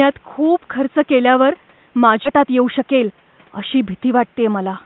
खूप खर्च केल्यावर माझी संकटात येऊ शकेल अशी भीती वाटतेय मला.